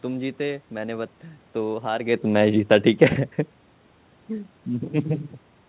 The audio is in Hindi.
तुम जीते मैंने बत... तो हार गए तो मैं जीता ठीक है